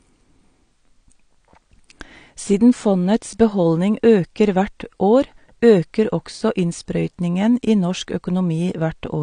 Siden fondets beholdning øker hvert år, øker også innsprøytningen i norsk økonomi hvert år.